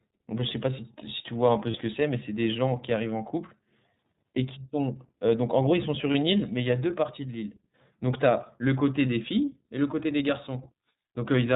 bon, je sais pas si, t- si tu vois un peu ce que c'est, mais c'est des gens qui arrivent en couple et qui sont. euh, donc, en gros, ils sont sur une île, mais il y a deux parties de l'île. Donc, tu as le côté des filles et le côté des garçons. Donc, euh, ils